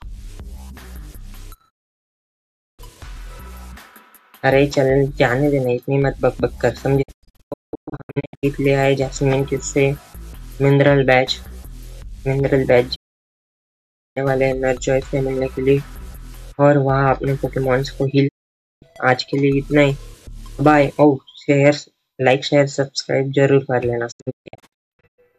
अरे चल जाने देना इतनी मत बक बक कर समझे तो हमने जीत लिया है जैसमिन किससे मिनरल बैच मिनरल बैच वाले हैं नरजॉय से मिलने के लिए और वहाँ अपने पोकेमॉन्स को हील आज के लिए इतना ही बाय ओ शेयर लाइक शेयर सब्सक्राइब जरूर कर लेना समझे क्या